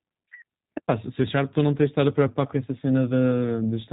Ah, se se achar tu não tens de estar a preocupar com essa cena da de gestão